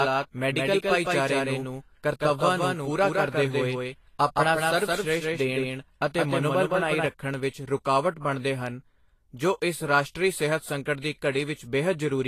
ਹਾਲਾਤ ਮੈਡੀਕਲ ਭਾਈਚਾਰੇ ਨੂੰ ਕਰਤੱਵਾਂ ਨੂੰ ਪੂਰਾ ਕਰਦੇ ਹੋਏ ਆਪਣਾ ਸਰਬਸ਼੍ਰੇਸਠ ਦੇਣ ਅਤੇ ਮਨੋਬਲ ਬਣਾਈ ਰੱਖਣ ਵਿੱਚ ਰੁਕਾਵਟ ਬਣਦੇ ਹਨ, ਜੋ ਇਸ ਰਾਸ਼ਟਰੀ ਸਿਹਤ ਸੰਕਟ ਦੀ ਘੜੀ ਵਿੱਚ ਬੇਹੱਦ ਜ਼ਰੂਰੀ